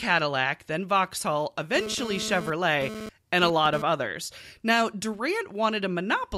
Cadillac, then Vauxhall, eventually Chevrolet and a lot of others. Now, Durant wanted a monopoly